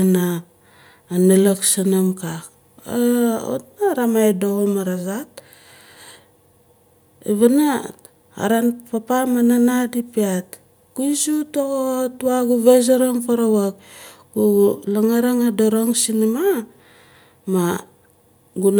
analak sunum kaak kawit na ramai doxo marazart ivuna araan papa maan mama di piat gu izi doxo tua gu fezaring varawuk gu langaaring a doring sinima ma guna